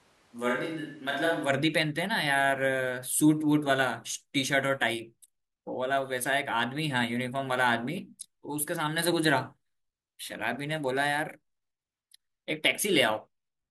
वर्दी मतलब वर्दी पहनते हैं ना यार सूट वूट वाला टी शर्ट और टाई वो वाला वैसा एक आदमी हाँ यूनिफॉर्म वाला आदमी उसके सामने से गुजरा शराबी ने बोला यार एक टैक्सी ले आओ